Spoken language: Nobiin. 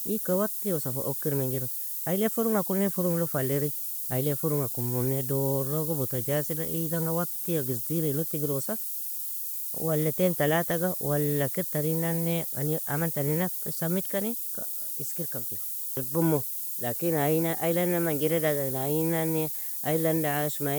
igka wattyosa fa okir menjiru aile furunga kunne furunlo fa alliri aile furunga kummunne, dorog butajasila. Ieg anga wattiya gizdir ealog tigeroosa walateen talataga, walla kir tarinani, aman tani naf_samijkani iskir kabjiru, irbimu lakin ainnan ailana manjiridagen, ain nane ailanda